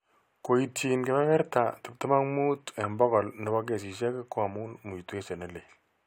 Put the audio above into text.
Koityin kepeperta 25% ne po kesisiek ko amu mutation nelel.